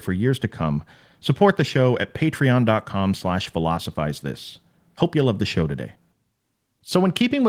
for years to come, support the show at patreon.com slash philosophize this. Hope you love the show today. So in keeping with